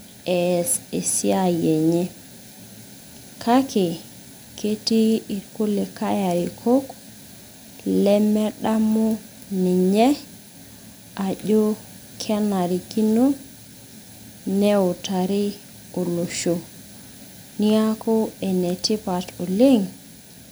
ees esiai enye. Kake ketii irkulikae arikok lemedamu ninye, ajo kenarikino neutari olosho. Niaku enetipat oleng,